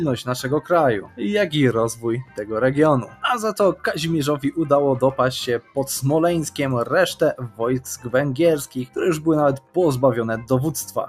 naszego kraju, jak i rozwój tego regionu. A za to Kazimierzowi udało dopaść się pod Smoleńskiem resztę wojsk węgierskich, które już były nawet pozbawione dowództwa.